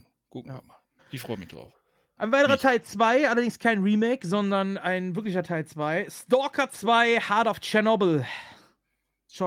schon. Gucken ja. wir mal. Ich freue mich drauf. Ein weiterer nicht. Teil 2, allerdings kein Remake, sondern ein wirklicher Teil 2. Stalker 2, Heart of Chernobyl. Shorty